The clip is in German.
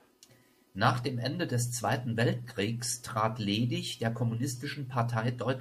Nach dem Ende des Zweiten Weltkriegs trat Ledig der Kommunistischen Partei